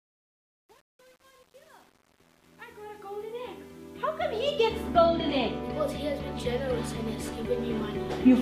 What's going on here? I got a golden egg. How come he gets the golden egg? Because he has been generous and has given me money. You